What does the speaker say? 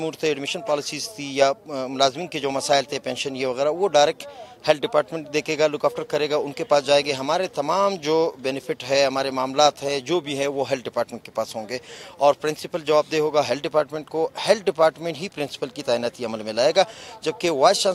امور تھے admission policies تھی یا ملازمین کے جو مسائل تھے پینشن یہ وغیرہ وہ ڈائریکٹ ہیلتھ ڈپارٹمنٹ دیکھے گا لک آفٹر کرے گا ان کے پاس جائے گے ہمارے تمام جو بینیفٹ ہے ہمارے معاملات ہیں جو بھی ہے وہ ہیلتھ ڈپارٹمنٹ کے پاس ہوں گے اور پرنسپل جواب دہ ہوگا ہیلتھ ڈپارٹمنٹ کو ہیلتھ ڈپارٹمنٹ ہی پرنسپل کی تعیناتی عمل میں لائے گا جبکہ وائس